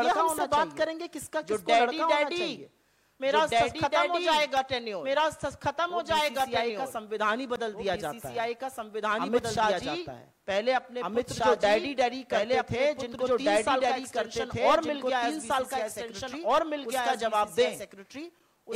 ये हमसे बात करेंगे किसका किसको लड़का होना चाहिए जो डैडी डैडी मेरा खत्म हो जाएगा टेन्योर तो बीसीसीआई का संविधान ही बदल दिया जाता है अमित शाह जी पहले अपने पुत्र जो डैडी डैडी करते थे जिनको तीन साल का एक्सटेंशन और मिल गया एस बीसीसीआई सेक्रेटरी